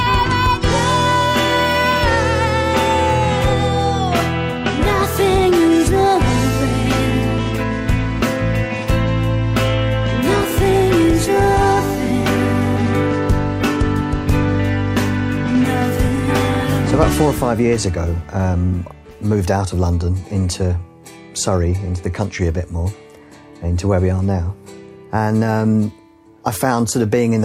So about four or five years ago, um, moved out of London into Surrey into the country a bit more, into where we are now. And um, I found sort of being in the